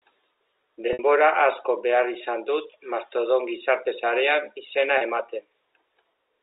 Denbora asko behar izan dut Mastodon gizarte sarean izena ematen.